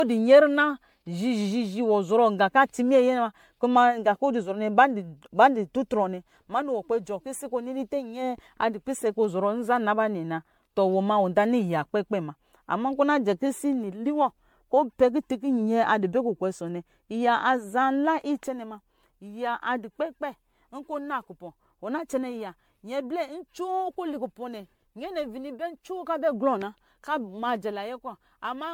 ɔdu nyɛrina zizi zizi niwɔ zɔrɔ nga kɔ aci minyɛ ayɛ na kuma nɔ nqa kɔ wɔ zɔrɔ nɛ ba dɔ tɔtrɔ nɛ ama ni iwɔ kpɛ jɔɔ kisi kɔ ɔ nini tɛ nyɛ adɔ pisɛ kɔ ɔzɔrɔ nza nna ba nɛ na wɔma ɔda ni nya kpɛ kpɛ ma ama nkɔ ɔna jɛ kisi niliwɔ kɔ ɔpɛ kutu kɔ nyɛ adɔ bɛ kukwɛ ɔsɔ wɔ nɛ iya aza nla icɛnɛ ma adu kpɛ kpɛ nkɔ ɔna kupɔ ɔna cɛnɛ oya nyɛ blɛ ncoo kɔ ɔli kupɔ nɛ nyɛnɛ vini bɛ ncoo kɔ a bɛ glɔ na kɔ ama jɛɛ layɛ kɔ ama ama